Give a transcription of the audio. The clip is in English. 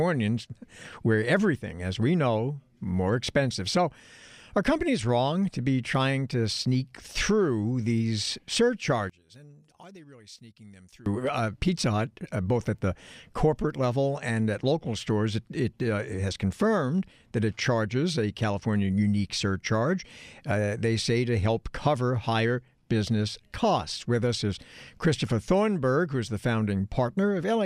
Californians, where everything, as we know, more expensive. So, are companies wrong to be trying to sneak through these surcharges? And are they really sneaking them through? Uh, Pizza Hut, uh, both at the corporate level and at local stores, it, it, uh, it has confirmed that it charges a California unique surcharge. Uh, they say to help cover higher business costs. With us is Christopher Thornberg, who's the founding partner of LA